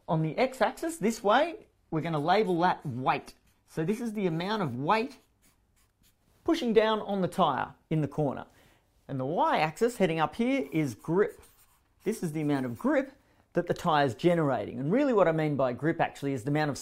on the x-axis, this way, we're going to label that weight. So this is the amount of weight pushing down on the tyre in the corner. And the y-axis heading up here is grip. This is the amount of grip that the tire's generating. And really what I mean by grip actually is the amount of